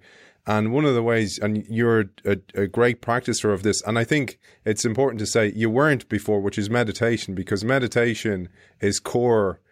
And one of the ways, and you're a, a, great practicer of this, and I think it's important to say you weren't before, which is meditation, because meditation is core